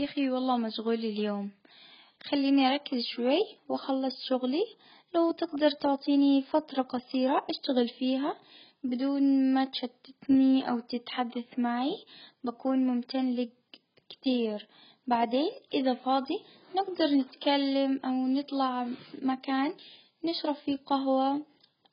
يا اخي والله مشغول اليوم خليني أركز شوي وأخلص شغلي لو تقدر تعطيني فترة قصيرة أشتغل فيها بدون ما تشتتني او تتحدث معي بكون ممتن لك كتير بعدين اذا فاضي نقدر نتكلم او نطلع في مكان نشرب فيه قهوة